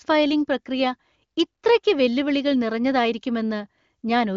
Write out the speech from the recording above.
filing പ്രക്രിയ ഇത്രയ്ക്ക് വെല്ലുവിളികൾ നിറഞ്ഞതായിരിക്കുമെന്ന് ഞാൻ